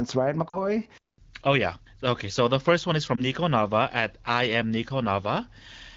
right, McCoy? Oh yeah. Okay. So the first one is from Nico Nava at I am Nico Nava.